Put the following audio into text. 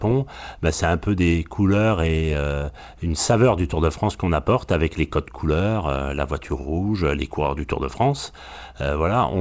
Japon, bah, c'est un peu des couleurs et euh, une saveur du Tour de France qu'on apporte avec les codes couleurs, la voiture rouge, les coureurs du Tour de France. voilà, on